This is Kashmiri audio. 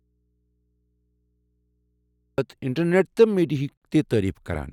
باپتھ انٹرنیٹ تہٕ میڈیاہٕچ تہِ تٔعریٖف کران۔